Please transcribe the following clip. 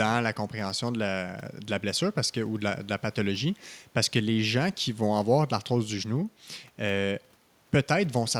dans la compréhension de la, blessure parce que, ou de la, de la pathologie, parce que les gens qui vont avoir de l'arthrose du genou, peut-être vont